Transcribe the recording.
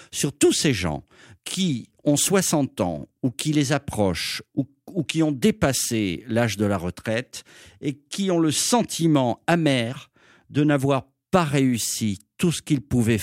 sur tous ces gens qui ont 60 ans ou qui les approchent ou, qui ont dépassé l'âge de la retraite et qui ont le sentiment amer de n'avoir pas réussi tout ce qu'ils pouvaient